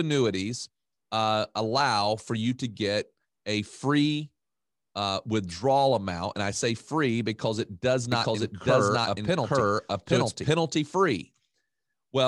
annuities uh, allow for you to get a free uh, withdrawal amount. And I say free because it does not incur a penalty. So, it's penalty free.